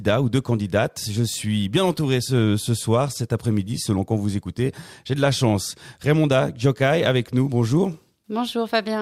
ou deux candidates. Je suis bien entouré ce, soir, cet après-midi, selon quand vous écoutez. J'ai de la chance. Raymonda Giokai avec nous, bonjour. Bonjour Fabien.